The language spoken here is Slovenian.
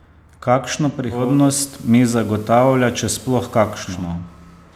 Kakšno prihodnost mi zagotavlja, če sploh kakšno?